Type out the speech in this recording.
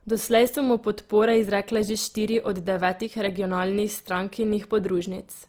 Doslej so mu podpore izrekle že štiri od devetih regionalnih strankinih podružnic.